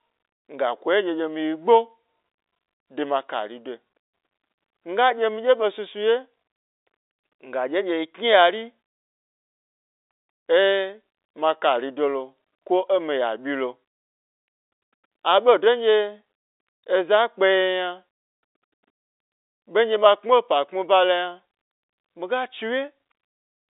ga kuji ɗye ɗye miyi gbo de ma kari doe, miga dye mi ɗye ɓe snu snu ye nga ɗye ɗye yi kniyari ė ma kari dolo ko e mi ya ɓyi lo a ɓe do nɗye eza kpe yen yna ɓe nɗye ma kpmi pa kpmi ba lo yna miga chiwye